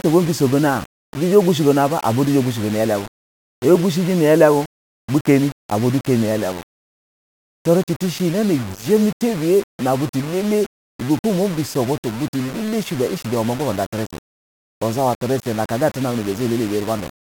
ata aba bisogono in bizha bagushɛ go na ba, aba du zha a gushɛ go nabu agu shɛjɛ nɛ elce bu gabu du bɛ kanɛ an kanɛ nɛ yala bu, tricɛ tɛ shɛ iyɛ na zhɛ mɛta biya nab utu ba lala ibɛe po mabiso buju butu ba elele shɛ ba ishɛjɛ ma aka ga uzaya lele a buy a irɛ ba do